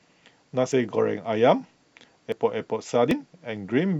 Nasi Goreng Ayam Epok Epok Sardin and Green